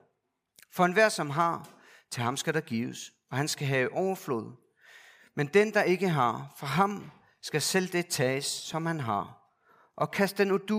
For enhver, som har, til ham skal der gives, og han skal have overflod. Men den, der ikke har, fra ham skal selv det tages, som han har, og kast den udulige